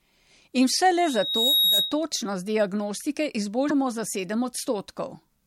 In vse le zato, da točnost diagnostike izboljšamo za sedem odstotkov!